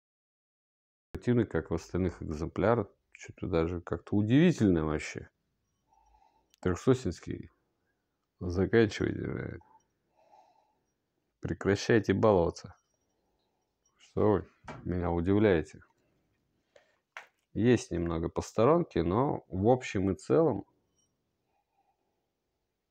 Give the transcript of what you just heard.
Ну, противный, как в остальных экземплярах. Что-то даже как-то удивительное вообще. Трехсосинский. Заканчивайте. Прекращайте баловаться. Что вы меня удивляете? Есть немного по сторонке, но в общем и целом